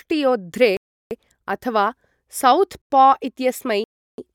मुष्टियोद्ध्रे अथवा southpaw इत्यस्मै,